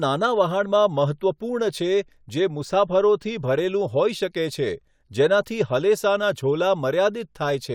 નાના વહાણમાં મહત્ત્વપૂર્ણ છે જે મુસાફરોથી ભરેલું હોઈ શકે છે, જેનાથી હલેસાના ઝોલા મર્યાદિત થાય છે.